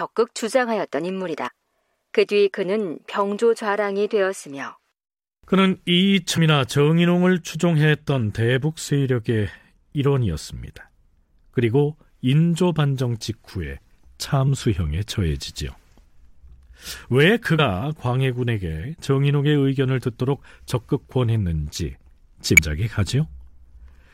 적극 주장하였던 인물이다. 그 뒤 그는 병조좌랑이 되었으며 그는 이이첨이나 정인홍을 추종했던 대북 세력의 일원이었습니다. 그리고 인조반정 직후에 참수형에 처해지지요. 왜 그가 광해군에게 정인홍의 의견을 듣도록 적극 권했는지 짐작이 가지요.